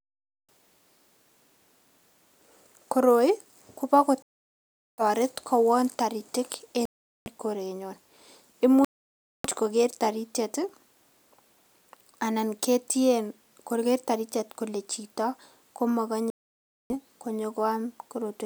Koroi kobo kotoret kowon toritik en korenyon, imuch koker taritiet anan ketien koker taritiet kole chito komokonye konyokoam korotuek